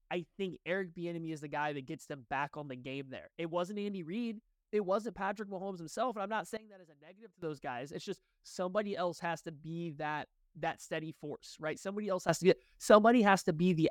I think Eric Bieniemy is the guy that gets them back on the game. There, it wasn't Andy Reid. It wasn't Patrick Mahomes himself, and I'm not saying that as a negative to those guys. It's just somebody else has to be that that steady force, right? Somebody else has to get somebody has to be the